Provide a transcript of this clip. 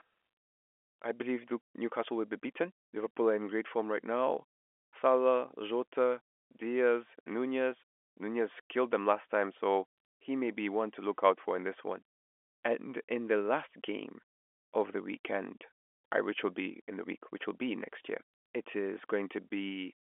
I believe Newcastle will be beaten. Liverpool are in great form right now. Salah, Jota, Diaz, Nunez. Nunez killed them last time, so he may be one to look out for in this one. And in the last game of the weekend, which will be in the week, which will be next year, it is going to be